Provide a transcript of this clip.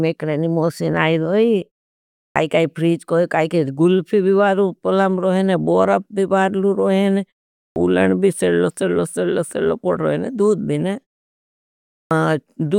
मेखडेनी मोशीन आयी रोही काई-काई फ्रीज कोई, काई-काई गुल्फी भी वारू पलाम रोहेने बॉराप भी। वार्लो रोहेने उलन भी सेल्लो-सेल्लो-सेल्लो सेल्लो पड़ रोहेने, दूद